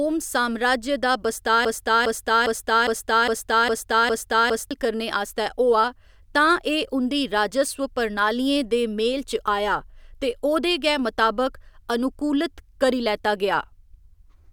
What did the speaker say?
अहोम सामराज्य दा बस्तार करने आस्तै होआ, तां एह्‌‌ उं'दी राजस्व प्रणालियें दे मेल च आया ते ओह्‌‌दे गै मताबक अनुकूलित करी लैता गेआ।